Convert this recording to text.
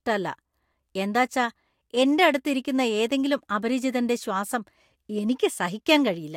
ഇഷ്ടല്ല, എന്താച്ചാ എന്‍റെ അടുത്ത് ഇരിക്കുന്ന ഏതെങ്കിലും അപരിചിതന്‍റെ ശ്വാസം എനിക്ക് സഹിക്കാൻ കഴിയില്ല.